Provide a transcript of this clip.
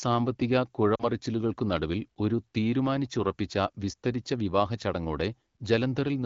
സാമ്പത്തിക കുഴമറിച്ചിലുകൾക്കുനടുവിൽ ഒരു തീരുമാനിച്ചുറപ്പിച്ച വിസ്തരിച്ച വിവാഹച്ചടങ്ങോടെ ജലന്ധറിൽനിന്നുള്ള